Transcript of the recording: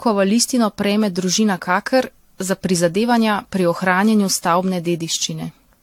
Murkovo listino prejme družina Kaker za prizadevanja pri ohranjanju stavbne dediščine.